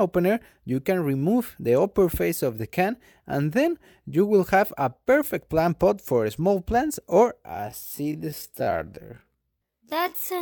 opener, you can remove the upper face of the can, and then you will have a perfect plant pot for small plants or a seed starter. That's